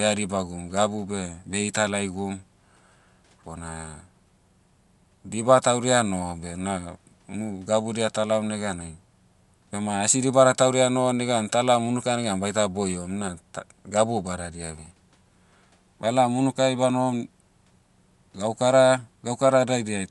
hadibagum gabu beh- beh heita laigum, bona, diba taudia noho beh naga- unu gabudia ta'laom neganai, bema asi dibada taudia noho neganai ta'laom unuka neganai baita boiom na, ta- gabu badadia beh. Ba laom unukai ba'nohom, gaukara- gaukara daidiai